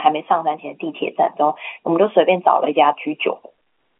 还没上山前的地铁站之后，我们就随便找了一家居酒